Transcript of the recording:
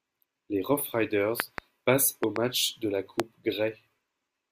Les Rough Riders passent au match de la coupe Grey.